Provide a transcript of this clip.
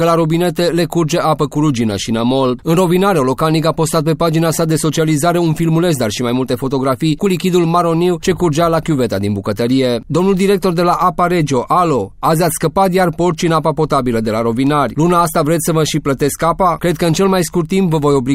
la robinete le curge apă cu rugină și namol. În rovinare, localnic a postat pe pagina sa de socializare un filmuleț, dar și mai multe fotografii cu lichidul maroniu ce curgea la chiuveta din bucătărie. Domnul director de la Apa Regio, Alo, azi ați scăpat iar porci în apa potabilă de la rovinari. Luna asta vreți să vă și plătesc apa? Cred că în cel mai scurt timp vă voi obliga